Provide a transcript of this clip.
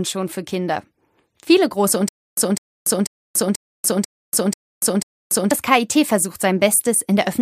schon für Kinder. Viele große Unternehmen das KIT versucht sein Bestes, in der